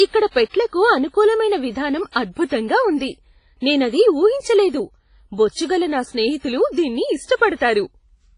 ఇక్కడ పెట్లకు అనుకూలమైన విధానం అద్భుతంగా ఉంది, నేనది ఊహించలేదు. బొచ్చుగల నా స్నేహితులు దీన్ని ఇష్టపడతారు!